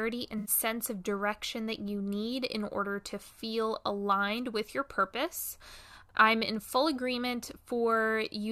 and sense of direction that you need in order to feel aligned with your purpose. I'm in full agreement for you